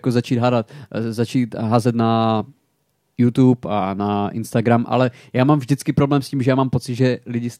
začít hádat, eh, začít házet na YouTube a na Instagram, ale já mám vždycky problém s tím, že já mám pocit, že lidi